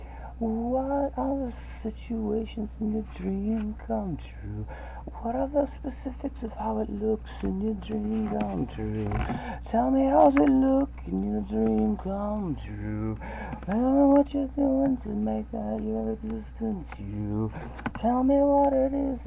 What are the situations in your dream come true? What are the specifics of how it looks in your dream come true? Tell me how's it look in your dream come true? I don't know what you're doing to make that your existence you. Tell me what it is